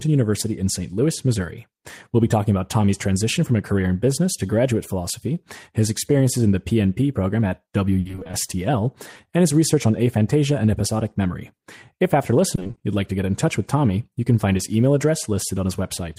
University in St. Louis, Missouri. We'll be talking about Tomy's transition from a career in business to graduate philosophy, his experiences in the PNP program at WUSTL, and his research on aphantasia and episodic memory. If after listening, you'd like to get in touch with Tomy, you can find his email address listed on his website,